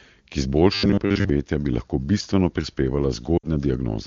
K izboljšanju preživetja bi lahko bistveno prispevala zgodnja diagnoza.